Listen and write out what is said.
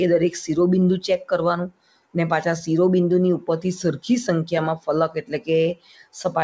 દરેક શિરોબિંદુ ચેક કરવાનું ને પાછા શિરોબિંદુની ઉપરથી સરખી સંખ્યામાં ફલક એટલે કે સપાટી